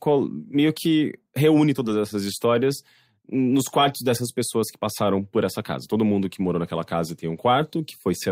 meio que reúne todas essas histórias nos quartos dessas pessoas que passaram por essa casa. Todo mundo que morou naquela casa tem um quarto que foi